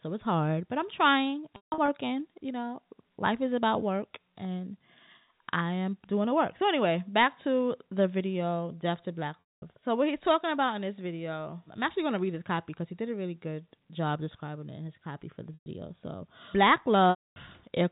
so it's hard. But I'm trying and I'm working. You know, life is about work and I am doing the work. So anyway, back to the video, Death to Black Love. So what he's talking about in this video, I'm actually going to read his copy because he did a really good job describing it in his copy for this video. So Black Love, air